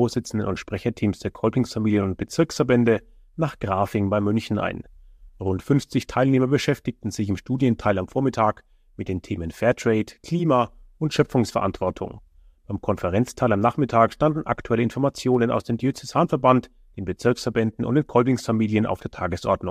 Vorsitzenden und Sprecherteams der Kolpingsfamilien und Bezirksverbände nach Grafing bei München ein. Rund 50 Teilnehmer beschäftigten sich im Studienteil am Vormittag mit den Themen Fairtrade, Klima und Schöpfungsverantwortung. Beim Konferenzteil am Nachmittag standen aktuelle Informationen aus dem Diözesanverband, den Bezirksverbänden und den Kolpingsfamilien auf der Tagesordnung.